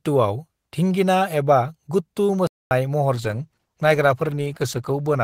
'धींगिना' एबा 'गुट्टू' मोसानाय महरजों नायग्राफोरनि गोसोखौ